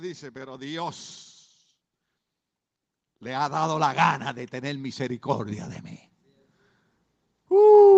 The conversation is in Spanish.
dice, pero Dios le ha dado la gana de tener misericordia de mí. Uh.